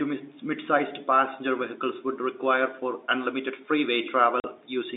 to midsized passenger vehicles would require for unlimited freeway travel using